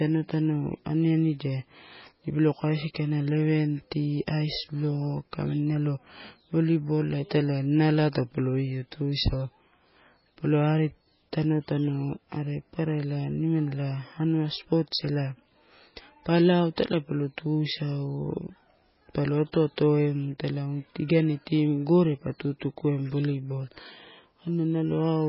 tanotano anianidia pa o kaisi kaina, lewenti, iceblock amini nalo volleyball italai nanalai taupa io tuigau. Palo ari tanotano are papara nimani ela anua sports ela palao italai palo tuisau, palo atoato emu italai igani team gore pa tutukuaemu volleyball. Anua nalo how